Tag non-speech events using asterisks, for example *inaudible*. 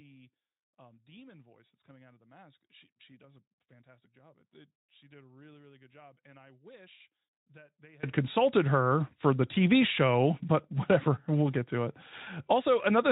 the um, demon voice that's coming out of the mask, she she does a fantastic job. It, it, she did a really really good job, and I wish that they had consulted her for the TV show, but *laughs* whatever, we'll get to it. Also, another